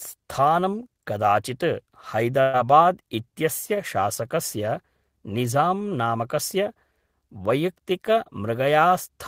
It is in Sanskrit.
स्थानं कदाचित् हैदराबाद् इत्यस्य शासकस्य निज़ाम्नामकस्य वैयक्तिकमृगयास्थानम्